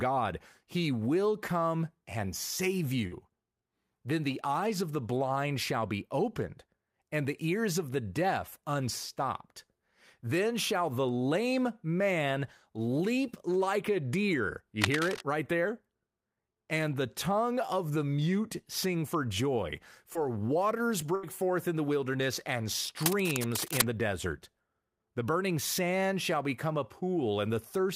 God. He will come and save you. Then the eyes of the blind shall be opened, and the ears of the deaf unstopped. Then shall the lame man leap like a deer. You hear it right there? and the tongue of the mute sing for joy, for waters break forth in the wilderness and streams in the desert. The burning sand shall become a pool, and the thirsty